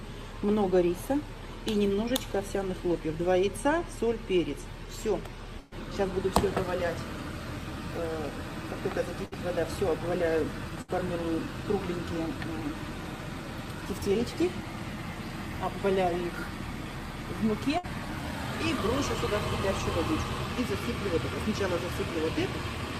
много риса и немножечко овсяных хлопьев. Два яйца, соль, перец. Все. Сейчас буду все это валять. Э, как только закипит вода, все обваляю, сформирую кругленькие э, тефтелечки. Обваляю их в муке и брошу сюда в кипящую водичку. И засыплю вот это. Сначала засыплю вот это, и